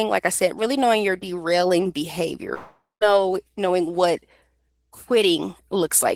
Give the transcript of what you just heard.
like I said, really knowing your derailing behaviors, know knowing what quitting looks like